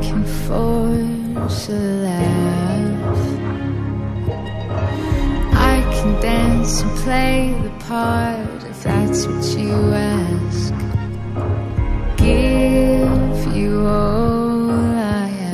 to laugh. I can dance and play the part if that's what you ask. Give you all I